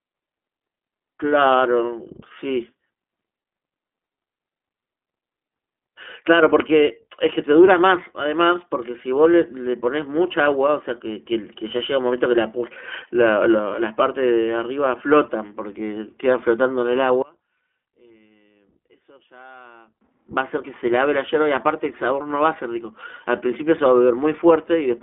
Claro, sí. Claro, porque es que te dura más, además, porque si vos le, le pones mucha agua, o sea, que, que- que ya llega un momento que la, pu- la- la- las partes de arriba flotan, porque queda flotando en el agua, eh, eso ya va a hacer que se lave la hierba y aparte el sabor no va a ser rico. Al principio se va a beber muy fuerte y después